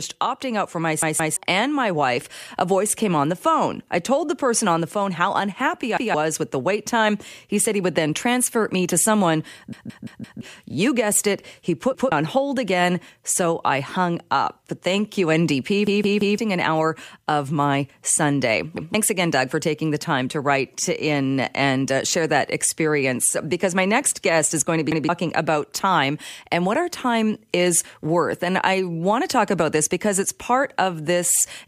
finished opting out for myself and my wife, a voice came on the phone. I told the person on the phone how unhappy I was with the wait time. He said he would then transfer me to someone that could help me. You guessed it. He put me on hold again, so I hung up. But thank you, NDP, for wasting an hour of my Sunday. Well, thanks again, Doug, for taking the time to write in and uh, share that experience because my next guest is going to be talking about time and what our time is worth. And I want to talk about this is because it's part of this